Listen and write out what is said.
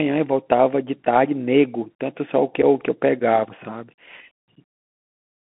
manhã e voltava de tarde nego, tanto só o que eu, que eu pegava, sabe,